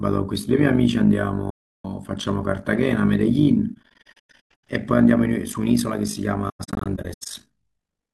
vado con questi due miei amici, andiamo, facciamo Cartagena, Medellin e poi andiamo in- su un'isola che si chiama San Andres.